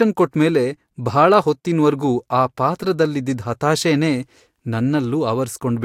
ಕೊಟ್ಮೇಲೆ ಭಾಳ ಹೊತ್ತಿನ್ವರ್ಗೂ ಆ ಪಾತ್ರದಲ್ಲಿದ್ದಿದ್ ಹತಾಶೆನೇ ನನ್ನಲ್ಲೂ ಆವರಿಸ್ಕೊಂಡ್ಬಿಟ್ಟಿತ್ತು.